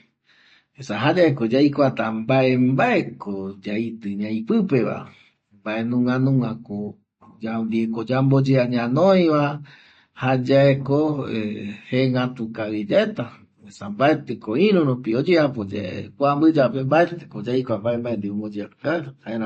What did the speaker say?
esa jayaeko yaikuata mbae mbaeko yaitƚ ñai pƚpeva mbaenunga ninga ndieko yamboyea ñanoiva jayaeko jengätu kavi yaeta esa mbaetƚko iru rupi oyeapo yae kua mbƚyape mbaetƚko yaikua mbae mbae ndie omboyea jaeramo